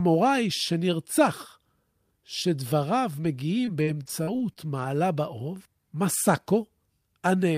הסמוראי שנרצח, שדבריו מגיעים באמצעות מעלה באוב, מסאקו,